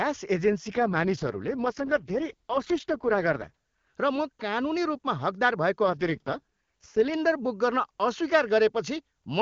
gas एजेन्सीका मानिसहरूले मसँग धेरै अशिष्ट कुरा गर्दा र म कानुनी रूपमा हकदार भएको अतिरिक्त सिलिन्डर बुक गर्न अस्वीकार गरेपछि म